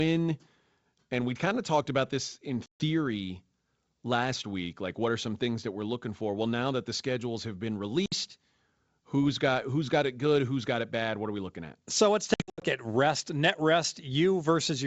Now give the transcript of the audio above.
when, and we kind of talked about this in theory last week. Like, what are some things that we're looking for? Well, now that the schedules have been released Who's got who's got it good? Who's got it bad? What are we looking at? So let's take a look at rest net rest you versus